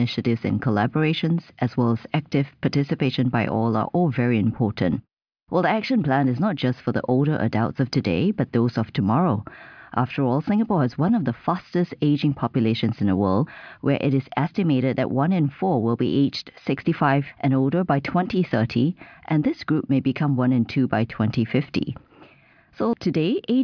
initiatives and collaborations, as well as active participation by all, are all very important. Well, the action plan is not just for the older adults of today, but those of tomorrow. After all, Singapore has one of the fastest aging populations in the world, where it is estimated that one in four will be aged 65 and older by 2030, and this group may become one in two by 2050. So today,